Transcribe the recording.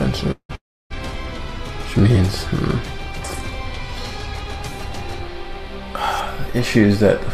offensive. Which means... Hmm. issues that the